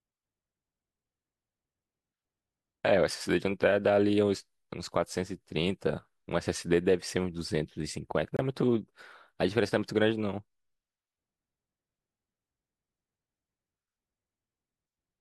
É, o SSD de um tera dá ali uns, uns quatrocentos e trinta um SSD deve ser uns 250, não é muito... A diferença não é muito grande, não.